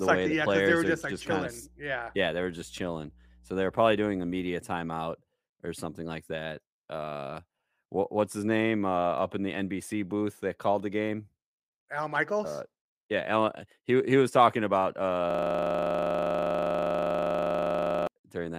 the way like the yeah, players they were just, like just chilling. Kind of, yeah, yeah, they were just chilling. So they were probably doing a media timeout or something like that. Uh, what, what's his name uh, up in the NBC booth that called the game? Al Michaels. Uh, yeah, he he was talking about uh, during that